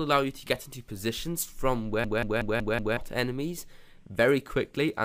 allow you to get into positions from where enemies very quickly